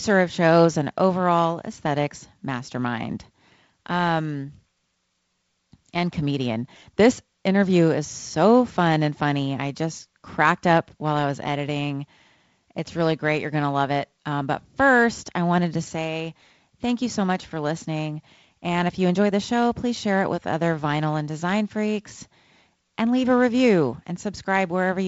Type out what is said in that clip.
of shows, and overall aesthetics mastermind um, and comedian. This interview is so fun and funny. I just cracked up while I was editing. It's really great. You're going to love it. Um, but first, I wanted to say thank you so much for listening. And if you enjoy the show, please share it with other vinyl and design freaks and leave a review and subscribe wherever you